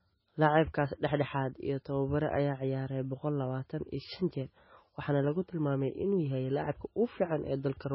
Laacibkaas dhexdhexaad iyo tababare ayaa ciyaaray boqol lawatan iyo shan jeer waxaana lagu tilmaamay in uu yahay laacibka ugu fiican ee dalka